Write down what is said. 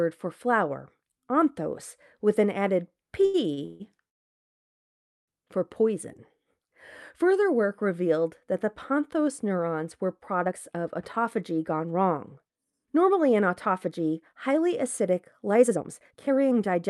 word for flower, anthos, with an added p for poison. Further work revealed that the panthos neurons were products of autophagy gone wrong, Normally in autophagy, highly acidic lysosomes carrying